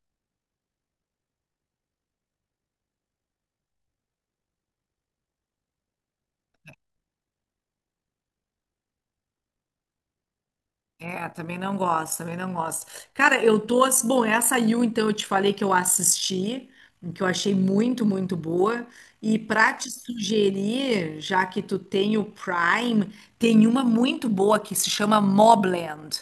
é, também não gosto, também não gosto. Cara, eu tô. ass- Bom, essa You, então, eu te falei que eu assisti, que eu achei muito, muito boa. E pra te sugerir, já que tu tem o Prime, tem uma muito boa que se chama Mobland.